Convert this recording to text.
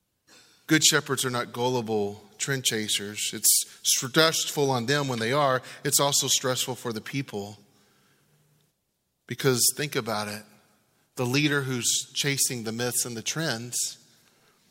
Good shepherds are not gullible trend chasers. It's stressful on them when they are, it's also stressful for the people. Because think about it the leader who's chasing the myths and the trends